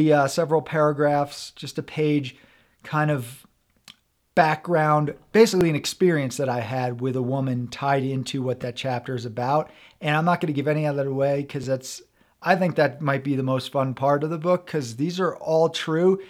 uh, several paragraphs, just a page, kind of background, basically an experience that I had with a woman tied into what that chapter is about. And I'm not going to give any of that away because that's, I think that might be the most fun part of the book because these are all true.